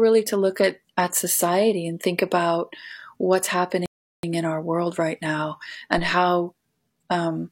really, to look at, at society and think about what's happening in our world right now and how um,